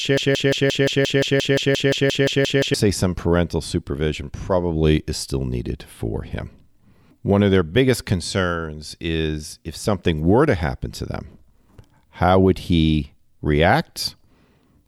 just say some parental supervision probably is still needed for him. One of their biggest concerns is if something were to happen to them, how would he react